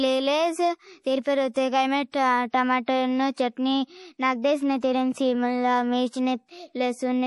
लेलेज। तेरे पर अते काई में टामाटन चटनी नाग देश ने। तेरें शीर्मला, मिर्च ने, लसून ने,